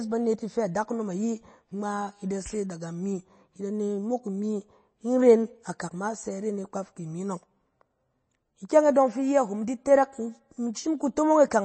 banet ifɛ adakunom ayi, ngma i da se daga mi, i da ne mok imi. in ren akak ma sɛ iren e kpaf ki imi nɔng. Ikyɛng e dɔng fi iyɛ hom di tarak, in shim kutomong e kang